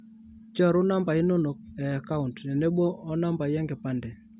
nchoru nambai inonok e account tenebo o nambai enkipande